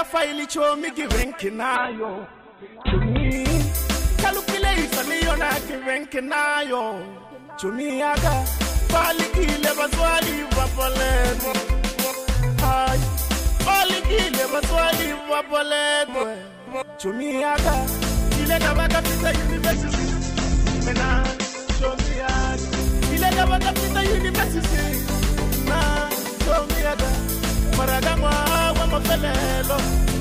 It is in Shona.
yabagafaili chomigivenkinayo tumi nayo na kibenki nayo chuniaga balikile baswali bapoletwe hai balikile baswali bapoletwe chumiaga ile kabakapita yunivesiti mena chumiaga ile kabakapita yunivesiti na chumiaga maragangwa wa mafelelo